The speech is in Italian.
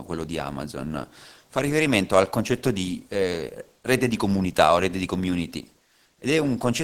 quello di Amazon. Fa riferimento al concetto di eh, rete di comunità o rete di community ed è un concetto